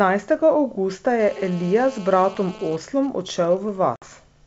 Petnajstega avgusta je Elija z bratom Oslom odšel v vas.